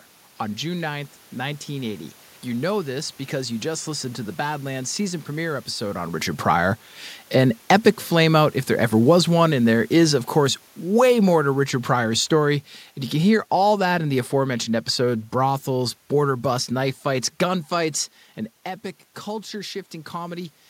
on June 9th, 1980. You know this because you just listened to the Badlands season premiere episode on Richard Pryor. An epic flameout, if there ever was one, and there is, of course, way more to Richard Pryor's story. And you can hear all that in the aforementioned episode brothels, border bus, knife fights, gunfights, an epic culture shifting comedy.